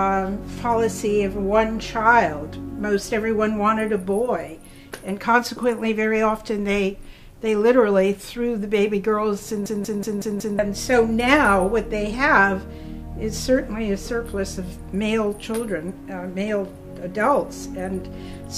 um, policy of one child. Most everyone wanted a boy and consequently, very often they they literally threw the baby girls in And so now what they have is certainly a surplus of male children, uh, male adults. And